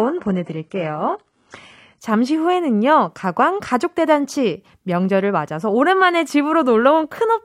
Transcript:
보내드릴게요. 잠시 후에는요, 가광 가족대단치 명절을 맞아서 오랜만에 집으로 놀러온